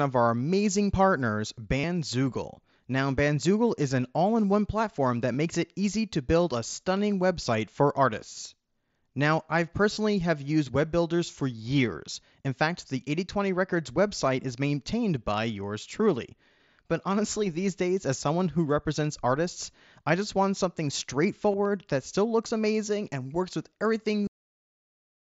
of our amazing partners, Bandzoogle. Now, Bandzoogle is an all in one platform that makes it easy to build a stunning website for artists. Now, I've personally have used web builders for years. In fact, the 8020 Records website is maintained by yours truly. But honestly, these days, as someone who represents artists, I just want something straightforward that still looks amazing and works with everything as